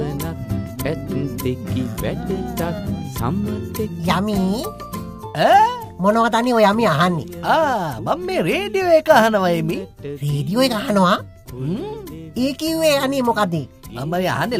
ඇත්තෙකි වැඩටත් සම්මතෙක් යමී මොනවතනි ඔය යමි අහන්නේ මං මේ රේඩියෝ එක අහනවයමි රේඩියෝ එක අහනවා ඒ කිව්වේ අනේ මොකක්දේ මම යහන්නේ